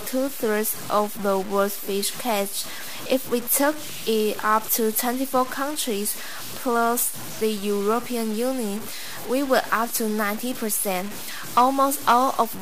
two thirds of the world's fish catch. If we took it up to 24 countries plus the European Union, we were up to 90%. Almost all of